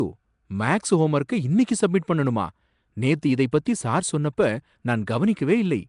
Maths ஹோம்வொர்க்க இன்னிக்கு submit பண்ணணுமா? நேத்து இதைப் பத்தி சார் சொன்னப்ப நான் கவனிக்கவே இல்லை.